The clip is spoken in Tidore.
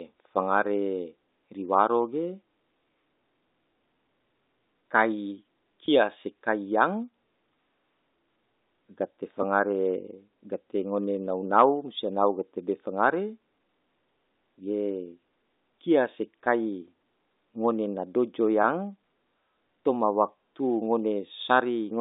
fangare ri waro ge kai, kia se kai yang gate fangare, gate ngone nau-nau, mansia nau gatebe fangare ge kia se kai ngone na dojo yang toma waktu ngone sari